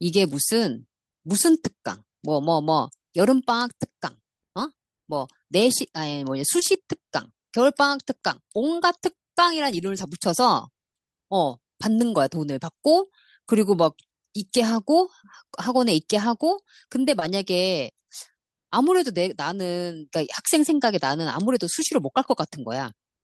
이게 무슨 무슨 특강? 뭐 뭐 뭐 여름방학 특강. 어? 뭐 내시 아니 뭐냐 수시 특강, 겨울방학 특강. 온갖 특강이란 이름을 다 붙여서 어, 받는 거야. 돈을 받고 그리고 막 있게 하고 학원에 있게 하고 근데 만약에 아무래도 내 나는 그러니까 학생 생각에 나는 아무래도 수시로 못 갈 것 같은 거야.